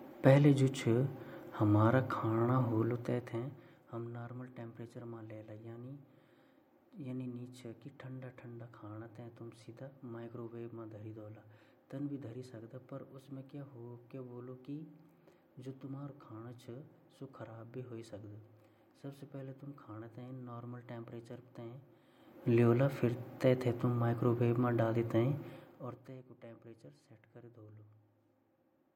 ची, माइक्रोवेव मा हम ठण्डु भोजन एकदम से भितर नी ढाल दयोला पहली हम वेते थोड़ा नार्मल वेमा भेर मा रख दयाला थोड़ा सा वेगु पाँडि वगेरा बहार निकल जालू, फिर वेते पाणी मा ध्वे ते अर तब हम माइक्रोवेव मा रख दयोला वेगा व्यंजना हिसाब से अर फिर वेगु टाइम करि ते वेते ऑन कर दयोला अर खानो बन जोलु।